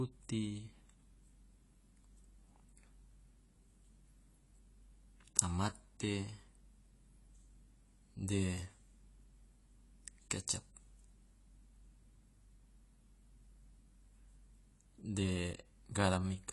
putih, tamate de kecap, de garam ika.